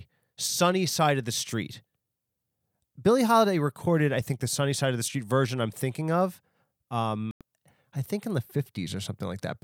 Sunny Side of the Street. Billie Holiday recorded, I think, the Sunny Side of the Street version I'm thinking of. Um, I think in the 50s or something like that.